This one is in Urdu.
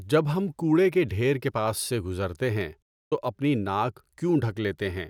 جب ہم کوڑے کے ڈھیر کے پاس سے گزرتے ہیں تو اپنی ناک کیوں ڈھک لیتے ہیں؟